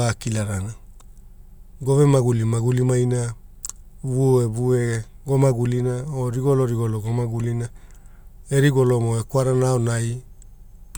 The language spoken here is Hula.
gavakilarana gove maguli maguli maina gekamuna aora maki gavakilarana geve maguli maguli maina vue vue gomagulina o rigolo rigolo go magulina e rigolomo e kwarana aonai